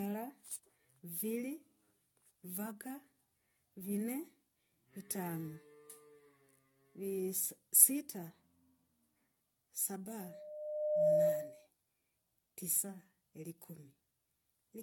Vilala, vivili, vivaka, vine, vitano, visita, saba, munane, tisa, likumi,